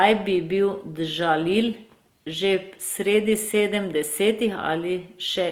bi bil Džalil že sredi sedemdesetih ali še